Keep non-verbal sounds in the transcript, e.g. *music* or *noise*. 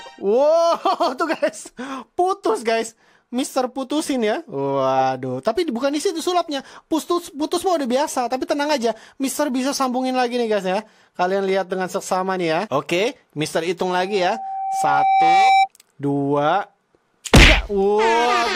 Wow, *laughs* tuh guys, putus guys. Mister putusin ya. Waduh, tapi bukan di situ sulapnya. Putus putus mau udah biasa, tapi tenang aja. Mister bisa sambungin lagi nih guys ya. Kalian lihat dengan seksama nih ya. Oke, Mister hitung lagi ya. Satu, dua, tiga. Wow,